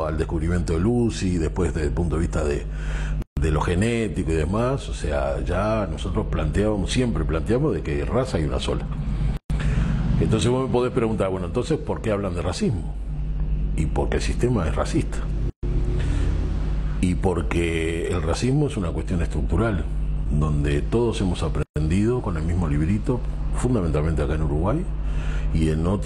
al descubrimiento de Lucy, después desde el punto de vista de, de lo genético y demás, o sea, ya nosotros planteábamos, siempre planteamos de que raza hay una sola. Entonces vos me podés preguntar, bueno, entonces, ¿por qué hablan de racismo? Y porque el sistema es racista. Y porque el racismo es una cuestión estructural, donde todos hemos aprendido con el mismo librito, fundamentalmente acá en Uruguay y en otros